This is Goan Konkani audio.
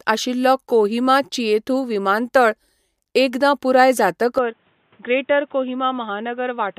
आशिल्लो कोहिमा चिएथू विमानतळ एकदां पुराय जातकच ग्रेटर कोहिमा महानगर वाठारा